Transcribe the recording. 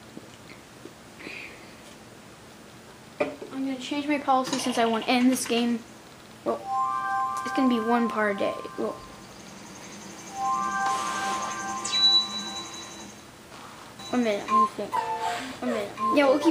change my policy since I want to end this game. Well, it's going to be one part a day. Well, one minute, let me think. Yeah, we'll keep